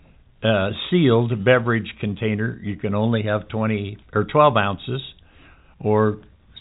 unsealed uh, beverage container, you can only have 20 or 12 ounces or